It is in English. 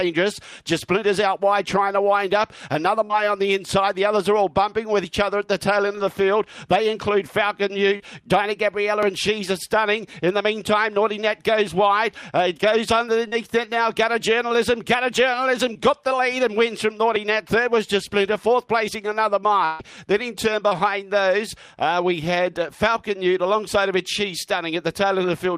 dangerous. Just splinters out wide, trying to wind up. Another Mai on the inside. The others are all bumping with each other at the tail end of the field. They include Falcon Newt, Dinah Gabriella, and she's a stunning. In the meantime, Naughty Nat goes wide. Uh, it goes underneath it now. Gutter Gala Journalism. Gala Journalism got the lead and wins from Naughty Nat. Third was just Splinter. Fourth placing another Mai. Then in turn behind those, uh, we had uh, Falcon Newt alongside of it. She's stunning at the tail of the field.